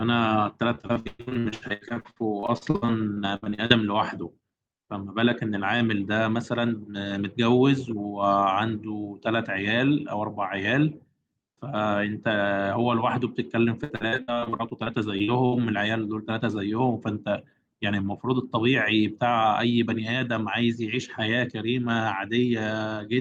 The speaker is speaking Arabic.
فانا ال 3000 جنيه دول مش هيكفوا اصلا بني ادم لوحده فما بالك إن العامل ده مثلا آه، متجوز وعنده تلات عيال أو أربع عيال فأنت هو لوحده بتتكلم في تلاتة مراته تلاتة زيهم العيال دول تلاتة زيهم فأنت يعني المفروض الطبيعي بتاع أي بني آدم عايز يعيش حياة كريمة عادية